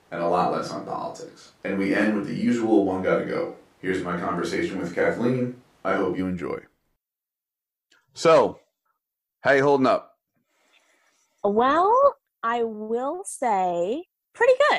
and a lot less on politics. And we end with the usual one gotta go. Here's my conversation with Kathleen. I hope you enjoy. So, how you holding up? Well, I will say pretty